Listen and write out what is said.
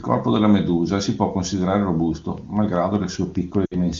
corpo della medusa si può considerare robusto, malgrado le sue piccole dimensioni.